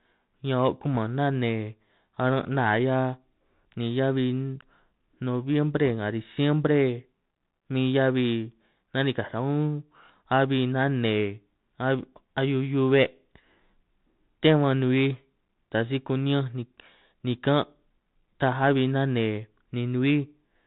ñan o' kuman nane aran' nnaa 'hia ni heabi novienbre nga diciembre min hiabi nanikaj ran' un abi nane ahiu hiu 'be, tu ba nubij taj si kuni'ñanj nikan' taaj abi nane ni nubij